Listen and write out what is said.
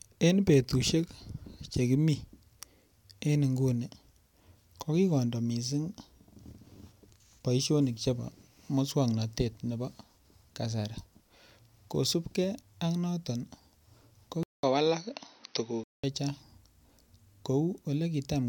En betushek chekimi en nguni kokikondo mising' boishonik chebo muswong'natet nebo kasari kosupgei ak noton kokikowal tukuk chechang' kou olekitam